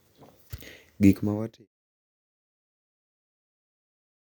Gik ma watimo kanyachielgi kelo winjruok ma nyaka